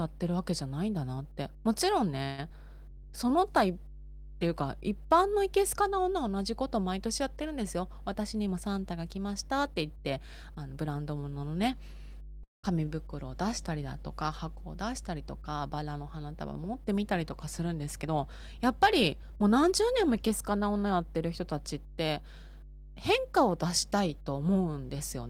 ってるわけじゃないんだなって。もちろんね、その他一っていうか一般のいけすかな女は同じこと毎年やってるんですよ。私にもサンタが来ましたって言ってあのブランド物ののね紙袋を出したりだとか箱を出したりとかバラの花束持ってみたりとかするんですけどやっぱりもう何十年もいけすかな女やってる人たちって変化を出したいと思うんですよ